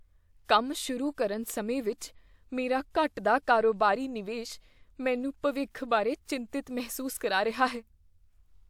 ਕੰਮ ਸ਼ੁਰੂ ਕਰਨ ਸਮੇਂ ਵਿੱਚ ਮੇਰਾ ਘਟਦਾ ਕਾਰੋਬਾਰੀ ਨਿਵੇਸ਼ ਮੈਨੂੰ ਭਵਿੱਖ ਬਾਰੇ ਚਿੰਤਤ ਮਹਿਸੂਸ ਕਰਾ ਰਿਹਾ ਹੈ।